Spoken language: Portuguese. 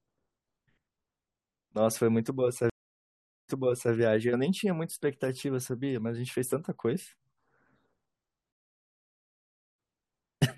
Nossa, foi muito boa essa viagem. Eu nem tinha muita expectativa, sabia? Mas a gente fez tanta coisa.